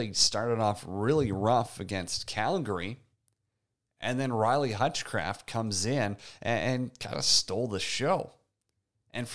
started off really rough against Calgary. And then Riley Hutchcraft comes in and, and kind of stole the show. And for